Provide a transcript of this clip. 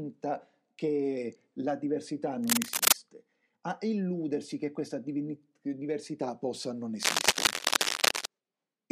finta che la diversità non esiste, a illudersi che questa divin- diversità possa non esistere.